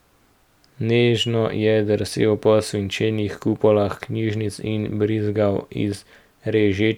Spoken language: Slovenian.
Nežno je drsel po svinčenih kupolah knjižnic in brizgal iz režečih